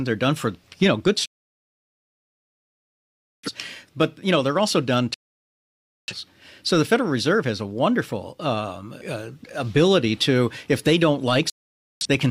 They're done for you know good but you know they're also done bubbles. So the Federal Reserve has a wonderful um, uh, ability to, if they don't like they can